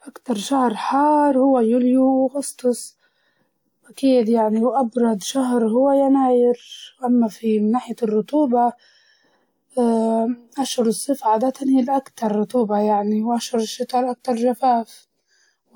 أكتر شهر حار هو يوليو وأغسطس، أكيد يعني وأبرد شهر هو يناير أما في من ناحية الرطوبة أشهر الصيف عادةً هي الأكتر رطوبة يعني وأشهر الشتا الأكتر جفاف،